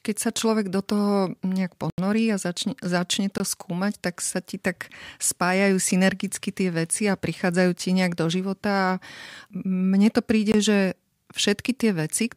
keď sa človek do toho nejak ponorí a začne, začne to skúmať, tak sa ti tak spájajú synergicky tie veci a prichádzajú ti nejak do života. A mne to príde, že všetky tie veci,